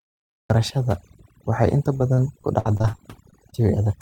Barashada waxay inta badan ku dhacdaa jawi adag.